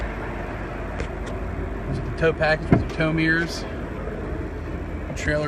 Comes with the tow package with the tow mirrors, trailer